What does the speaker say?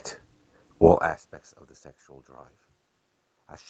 all aspects of the sexual drive. Hashem